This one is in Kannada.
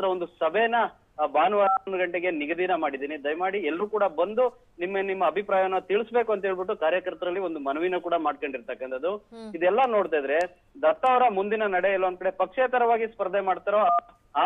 ಒಂದು ಸಭೆನ ಭಾನುವಾರ ಒಂದು ಗಂಟೆಗೆ ನಿಗದಿನ ಮಾಡಿದ್ದೀನಿ ದಯಮಾಡಿ ಎಲ್ಲರೂ ಕೂಡ ಬಂದು ನಿಮ್ಮ ನಿಮ್ಮ ಅಭಿಪ್ರಾಯವನ್ನ ತಿಳಿಸ್ಬೇಕು ಅಂತ ಹೇಳ್ಬಿಟ್ಟು ಕಾರ್ಯಕರ್ತರಲ್ಲಿ ಒಂದು ಮನವಿನ ಕೂಡ ಮಾಡ್ಕೊಂಡಿರ್ತಕ್ಕಂಥದ್ದು ಇದೆಲ್ಲ ನೋಡ್ತಾ ಇದ್ರೆ ದತ್ತ ಅವರ ಮುಂದಿನ ನಡೆ ಎಲ್ಲೊಂದ್ ಕಡೆ ಪಕ್ಷೇತರವಾಗಿ ಸ್ಪರ್ಧೆ ಮಾಡ್ತಾರೋ